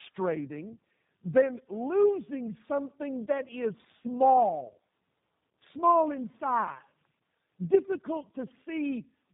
frustrating than losing something that is small, small in size, difficult to see